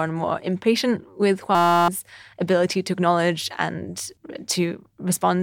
and more impatient with Huawei's ability to acknowledge and to respond